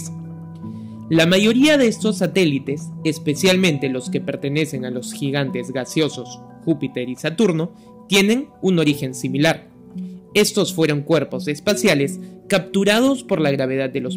La mayoría de estos satélites, especialmente los que pertenecen a los gigantes gaseosos Júpiter y Saturno, tienen un origen similar. Estos fueron cuerpos espaciales capturados por la gravedad de los